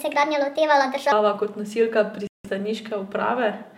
se gradnje lotevala država kot nosilka pristaniške uprave?